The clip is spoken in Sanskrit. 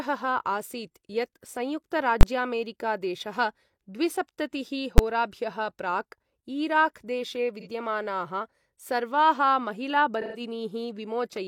आग्रहः आसीत् यत् संयुक्तराज्यामेरिकादेशः द्विसप्ततिः होराभ्यः प्राक् इराक् देशे विद्यमानाः सर्वाः महिलाबन्दिनीः विमोचयेत्,